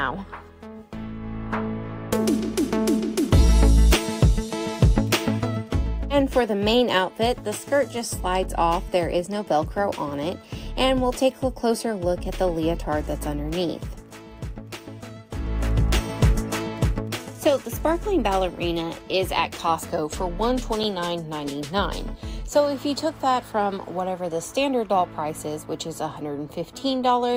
now. And for the main outfit, the skirt just slides off, there is no Velcro on it, and we'll take a closer look at the leotard that's underneath. So the sparkling ballerina is at Costco for $129.99. So if you took that from whatever the standard doll price is, which is $115,